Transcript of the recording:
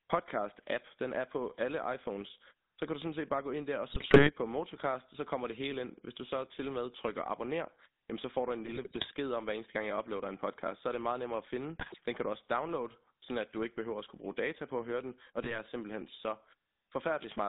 podcast-app, den er på alle iPhones, så kan du sådan set bare gå ind der og så søge på Motocast, så kommer det hele ind. Hvis du så til med trykker abonner, jamen så får du en lille besked om, hver eneste gang jeg uploader en podcast. Så er det meget nemmere at finde. Den kan du også downloade, sådan at du ikke behøver at skulle bruge data på at høre den, og det er simpelthen så forfærdeligt smart